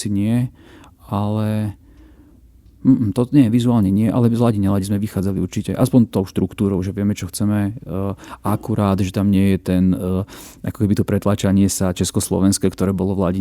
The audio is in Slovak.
nie, ale Mm, to nie, vizuálne nie, ale z hľadí neladí sme vychádzali určite. Aspoň tou štruktúrou, že vieme, čo chceme. Eh, akurát, že tam nie je ten, eh, ako keby to pretlačanie sa československé, ktoré bolo v hľadí